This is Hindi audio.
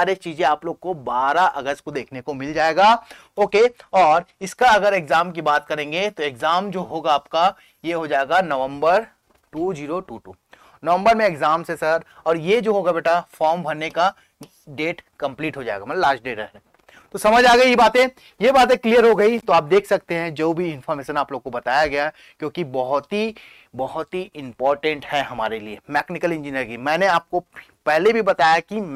चीजें आप लोग को 12 अगस्त को देखने को मिल जाएगा ओके और इसका अगर एग्जाम की बात करेंगे तो एग्जाम जो होगा आपका ये हो जाएगा नवंबर टू जीरो टू टू नवंबर में एग्जाम से सर और ये जो होगा बेटा फॉर्म भरने का डेट कंप्लीट हो जाएगा मतलब लास्ट डेट है तो समझ आ गई ये बातें ये बातें क्लियर हो गई तो आप देख सकते हैं जो भी इंफॉर्मेशन आप लोग को बताया गया क्योंकि बहुत ही बहुत ही इंपॉर्टेंट है हमारे लिए मैकेनिकल इंजीनियरिंग की मैंने आपको पहले भी बताया कि